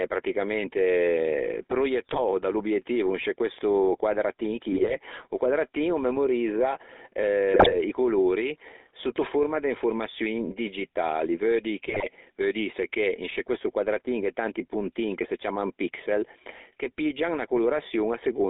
pratticamente proiettou da l'obiettivo in sce questo quaddratin chie, o quaddratin o memorizza eh i colori, sotto forma de informaçioin digitali, veu dî che veu dîse che in sce questo quaddratin gh'é tanti pontin che se ciamman pixel che piggian unna coloraçion à segonda